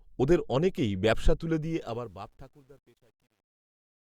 ওদের অনেকেই ব্যবসা তুলে দিয়ে আবার বাপঠাকুর্দার পেশায় ফিরে এসেছে